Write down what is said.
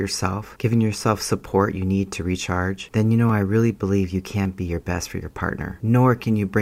yourself, giving yourself support you need to recharge, then you know I really believe you can't be your best for your partner, nor can you bring